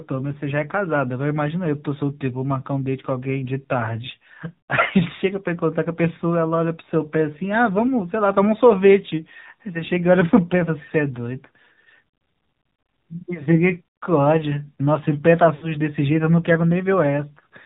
pelo menos você já é casado. Agora imagina eu que tô solteiro, vou marcar um date com alguém de tarde. Aí chega pra encontrar com a pessoa, ela olha pro seu pé assim, ah, vamos, sei lá, tomar um sorvete. Aí você chega e olha pro pé e fala assim, você é doido. Misericórdia. Nossa, se o pé tá desse jeito, eu não quero nem ver o resto.